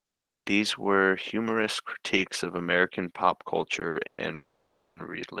These were humorous critiques of American pop culture and